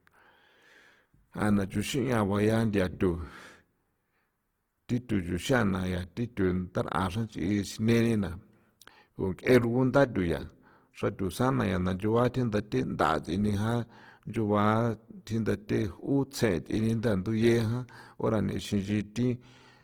ja na chuxin 'ian baya nthia thu thi thu xuxana ya thithu ndar'a xra nch'i si neni na o nk'e rugunda thuya xra thusan na ya na nchugua nda the ntha thi sina na yuba thindathe jutse thiri nda nduye jan, ora nixin nchi thi